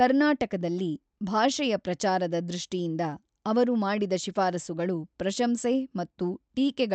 ಕರ್ನಾಟಕದಲ್ಲಿ ಭಾಷೆಯ ಪ್ರಚಾರದ ದೃಷ್ಟಿಯಿಂದ ಅವರು ಮಾಡಿದ ಶಿಫಾರಸುಗಳು ಪ್ರಶಂಸೆ ಮತ್ತು